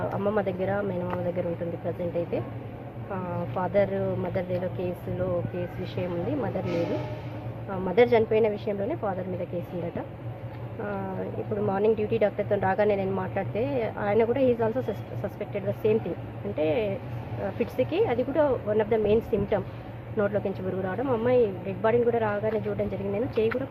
అమ్మమ్మ దగ్గర మేనమామ దగ్గర ఉంటుంది ప్రజెంట్ అయితే ఫాదర్ మదర్ దగ్గర కేసులో కేసు విషయం ఉంది మదర్ లేదు మదర్ చనిపోయిన విషయంలోనే ఫాదర్ మీద కేసు ఉందట ఇప్పుడు మార్నింగ్ డ్యూటీ డాక్టర్తో రాగానే నేను మాట్లాడితే ఆయన కూడా is also suspected the same thing అంటే ఫిట్స్కి అది కూడా one of the main symptom నోట్లో నుంచి బురుగు రావడం అమ్మాయి డెడ్ బాడీని కూడా రాగానే చూడడం జరిగింది నేను చేయి కూడా